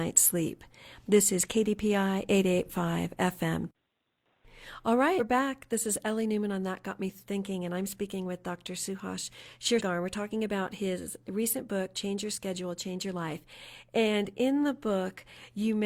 night's sleep. This is KDPI 88.5 FM. All right, back. This is Ellie Newman on That Got Me Thinking, and I'm speaking with Dr. Suhash Kshirsagar. we're talking about his recent book, Change Your Schedule, Change Your Life. And in the book, you